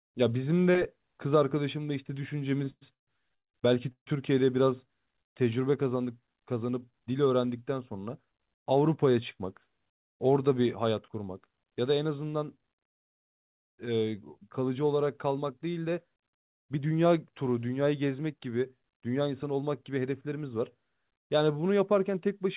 Ya bizim de kız arkadaşımla işte düşüncemiz belki Türkiye'de biraz tecrübe kazandık kazanıp dil öğrendikten sonra Avrupa'ya çıkmak, orada bir hayat kurmak ya da en azından e, kalıcı olarak kalmak değil de bir dünya turu, dünyayı gezmek gibi, dünya insanı olmak gibi hedeflerimiz var. Yani bunu yaparken tek başıma